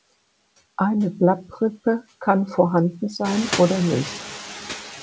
Eine Blattrippe kann vorhanden sein oder nicht.